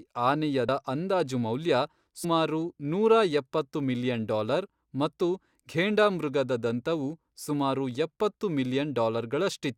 ಆನೆಯ ಅಂದಾಜು ಮೌಲ್ಯ ಸುಮಾರು ನೂರಾ ಎಪ್ಪತ್ತು ಮಿಲಿಯನ್ ಡಾಲರ್ ಮತ್ತು ಘೇಂಡಾಮೃಗದ ದಂತವು ಸುಮಾರು ಎಪ್ಪತ್ತು ಮಿಲಿಯನ್ ಡಾಲರ್ಗಳಷ್ಟಿತ್ತು